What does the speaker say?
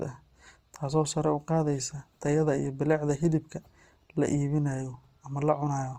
ah, taasoo sare u qaadaysa tayada iyo bilicda hilibka la iibinayo ama la cunaayo.